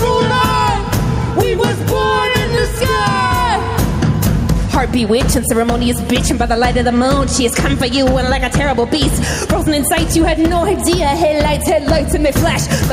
Witch and ceremonious bitch, and by the light of the moon, she has come for you and like a terrible beast. Frozen in sight, you had no idea. Headlights, headlights, and they flash.